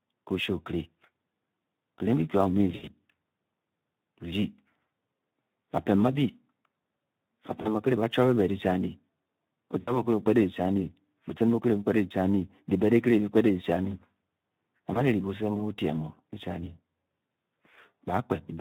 okire kirang biku a'ku bi mu' bi-ryi. va'pem bábí bápem bakire ba-chwabaing dyici a'ar okire okpet ng dyici a'nei bucin bukeré bukpeting dyici a'ndi dyibe dyreire dyi kpe'ng dyici a ndi a man eri buise mmu-bu tyem-o. dyci a'ndi ba kpet dyibé.